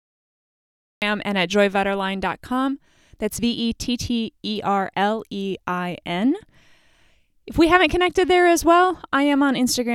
Instagram and at joyvetterlein.com. That's V E T T E R L E I N. If we haven't connected there as well, I am on Instagram